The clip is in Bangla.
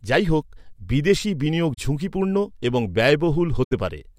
যাইহোক, বিদেশি বিনিয়োগ ঝুঁকিপূর্ণ এবং ব্যয়বহুল হতে পারে।